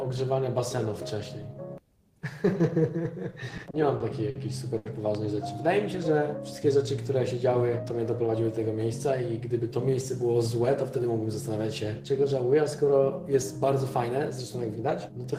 ogrzewania basenów wcześniej. nie mam takiej jakiejś super poważnej rzeczy. Wydaje mi się, że wszystkie rzeczy, które się działy, to mnie doprowadziły do tego miejsca i gdyby to miejsce było złe, to wtedy mógłbym zastanawiać się, czego żałuję, a skoro jest bardzo fajne, zresztą jak widać, no to